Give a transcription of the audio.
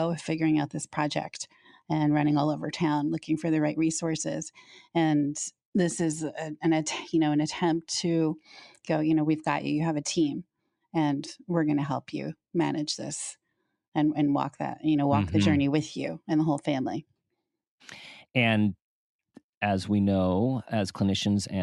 of figuring out this project and running all over town looking for the right resources. And this is a, an att- you know an attempt to go, you know, we've got you. You have a team, and we're going to help you manage this and and walk that you know walk mm-hmm. the journey with you and the whole family. And as we know, as clinicians and